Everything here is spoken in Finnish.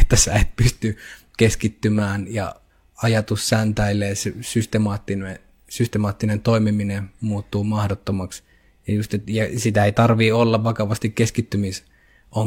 että sä et pysty keskittymään ja ajatus säntäilee, systemaattinen, systemaattinen toimiminen muuttuu mahdottomaksi. Ja, just, ja sitä ei tarvii olla vakavasti keskittymisongelmainen,